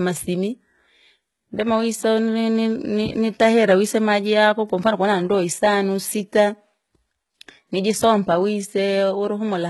namasimi. Domawise nini ni- nitahera wise maji yaku kwanfano koni ndoo isanu, sita, nijisompa wise urihumule